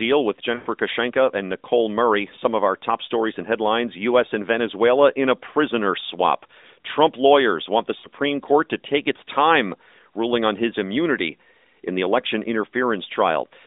Deal with Jennifer Kushinka and Nicole Murray. Some of our top stories and headlines U.S. and Venezuela in a prisoner swap. Trump lawyers want the Supreme Court to take its time ruling on his immunity in the election interference trial.